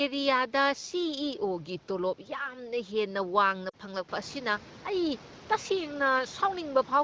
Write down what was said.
ꯑꯦꯔꯤꯌꯥꯗ C. E. O. ꯒꯤ ꯇꯣꯂꯣꯞ ꯌꯥꯝꯅ ꯍꯦꯟꯅ ꯋꯥꯡꯅ ꯐꯪꯂꯛꯄ ꯑꯁꯤꯅ ꯑꯩ ꯇꯁꯦꯡꯅ ꯁꯥꯎꯅꯤꯡꯕ